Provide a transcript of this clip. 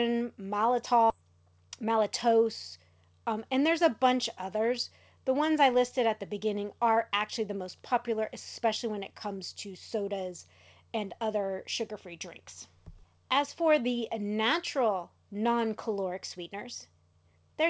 maltitol, maltose, um, and there's a bunch others. The ones I listed at the beginning are actually the most popular, especially when it comes to sodas and other sugar free drinks. As for the natural non caloric sweeteners, there are